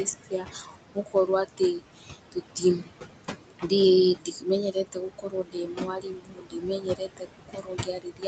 cia gukorwo atĩ ndimenyerete gukorwo ndĩ mwarimũ, ndimenyerete gũkorwo ngĩarĩria andũ